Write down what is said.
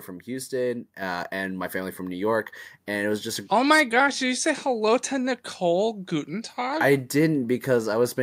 from Houston uh, and my family from New York, and it was just. A- oh my gosh! Did you say hello to Nicole Gutentag? I didn't because I was